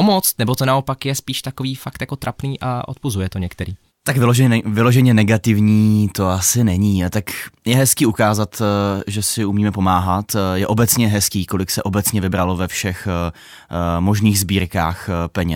pomoct, nebo to naopak je spíš takový fakt jako trapný a odpuzuje to některý. Tak vyloženě, vyloženě negativní to asi není. Tak je hezký ukázat, eh, že si umíme pomáhat. Eh, je obecně hezký, kolik se obecně vybralo ve všech eh, možných sbírkách peněz,